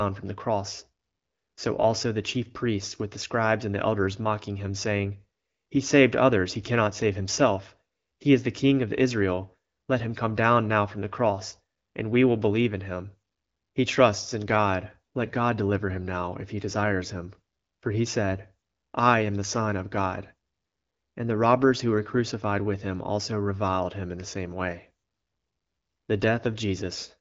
from the cross. So also the chief priests with the scribes and the elders mocking him, saying, He saved others, he cannot save himself. He is the King of Israel. Let him come down now from the cross, and we will believe in him. He trusts in God. Let God deliver him now, if he desires him. For he said, I am the Son of God. And the robbers who were crucified with him also reviled him in the same way. The death of Jesus.